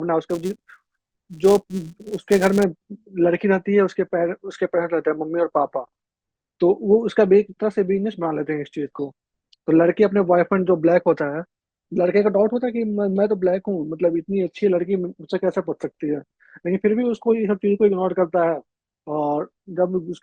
है उसका जो उसके घर में लड़की रहती है उसके पैर उसके पेरेंट्स रहते हैं मम्मी और पापा तो वो उसका बे- एक तरह से बिजनेस बना लेते हैं इस चीज को तो लड़की अपने बॉयफ्रेंड जो ब्लैक होता है लड़के का डाउट होता है कि मैं, मैं तो ब्लैक हूँ मतलब इतनी अच्छी लड़की मुझसे कैसे पूछ सकती है लेकिन फिर भी उसको ये सब चीज को इग्नोर करता है और जब उसके